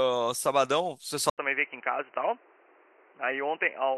pro sabadão. O pessoal também veio aqui em casa e tal. Aí ontem, ao-